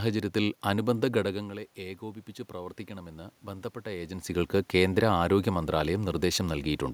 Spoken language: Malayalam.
അനുബന്ധഘടകങ്ങളെ ഏകോപിപ്പിപ്പ് പ്രവര്ത്തിക്കണമെന്ന് ബന്ധപ്പെട്ട ഏജന്സികള്ക്ക് കേന്ദ്ര ആരോഗ്യമന്ത്രാലയം നിര്ദേശം നല്കിയിട്ടുണ്ട്.